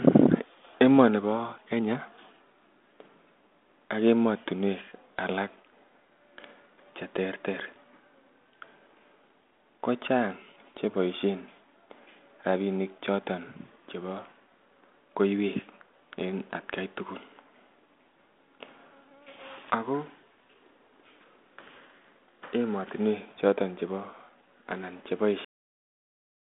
emoni bo Kenya ak emotinwek alak cheterter ko chang cheboisien rapinik choton chebo koiwek en atkai tugul ako emotinwek choton anan cheboisien